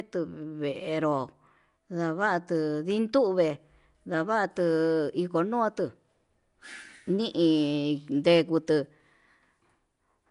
vetuu venró, ndavatuu ndiduve ndvatu iko nuutu ni'i ndekutu